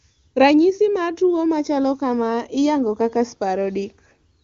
Ranyisi mar tuo machalokamaa iyango kaka sporadic